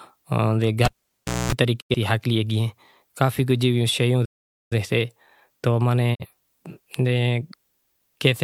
ایوے